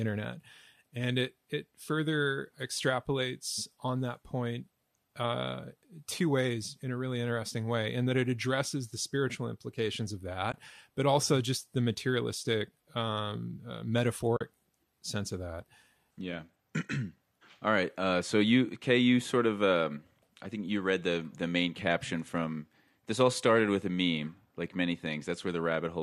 internet and it it further extrapolates on that point uh, two ways in a really interesting way, in that it addresses the spiritual implications of that, but also just the materialistic, um, uh, metaphoric sense of that. Yeah. All right. Uh, so you, Kay, you sort of, um, I think you read the the main caption from. This all started with a meme, like many things. That's where the rabbit hole